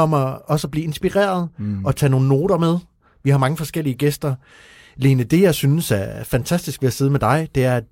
om at, også at blive inspireret mm. og tage nogle noter med. Vi har mange forskellige gæster. Lene, det jeg synes er fantastisk ved at sidde med dig, det er, at